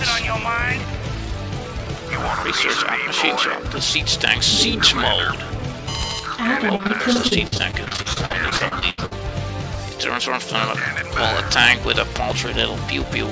Research at Machine Shop, the siege tank siege mode. Oh, because the siege tank can siege mode is so lethal turns from a, well, a tank with a paltry little pew pew